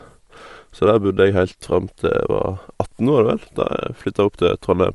Så der bodde jeg heilt fram til jeg var atten, var det vel, da jeg flytta opp til Trondheim.